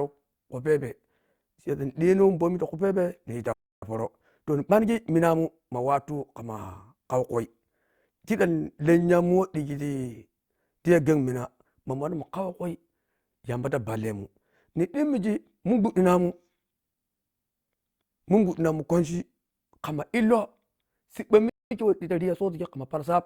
khuphebe siyasa nidheno te khuphebe nidha ta proro to nibangi minamun wa mwatu khwamman khaukhui kidham lennyha mu wah dhigi ti ya gang mina mamun wanna mun khaukhui yamba ta ballemun nidhimigi mun gbwadhina mun mungbwadhinamun kwanchi khamma illoh sibba mikhe wa dhitari yasozo khe khwamma palli sab